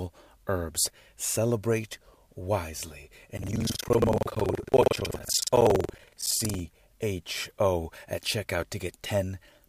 herbs. Celebrate wisely and use promo code OCHO, that's O C H O, at checkout to get 10%